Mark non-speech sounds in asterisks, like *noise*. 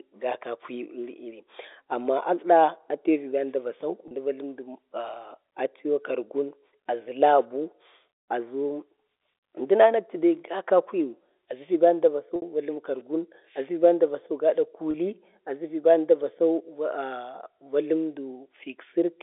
gakakayik, iri iri. amma agda atəye əmdag va sau, əmda va jləmudu ah atiyau kargu, aʒu labu, aʒu əndəna akchi dai a kukuyu. aʒu fiba əmda vasu, vajləmudu kargun, gada kuli va əmda vasau, va *hesitation* va jləmudu fik sərkən,